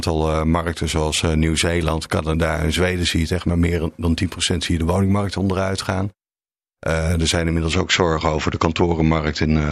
aantal eh, markten zoals Nieuw-Zeeland, Canada en Zweden zie je maar meer dan 10% zie je de woningmarkt onderuit gaan. er zijn inmiddels ook zorgen over de kantorenmarkt in